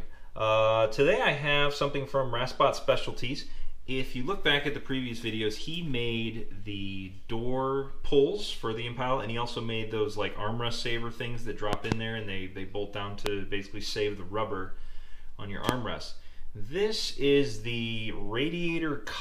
Uh, today I have something from Rassbot Specialties. If you look back at the previous videos, he made the door pulls for the Impala, and he also made those like armrest saver things that drop in there and they, they bolt down to basically save the rubber on your armrest. This is the radiator